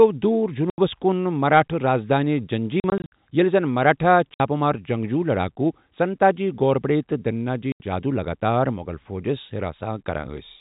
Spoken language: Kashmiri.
گوٚو دور جنوٗبس کُن مرٲٹھہِ رازدانہِ جِنجی منز ، ییلہِ زن مراٹھا چھاپہٕ مار جنگجو لڈاکوٗ سنتا جی گھورپڈے تہٕ دھنا جی جادو لگاتار مُغل فوجس حراساں کران ٲسۍ